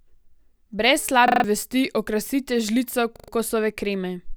Brez slabe vesti okrasite z žlico kokosove kreme.